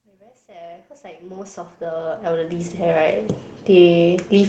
like very sad eh cause like most of the elderly there right they live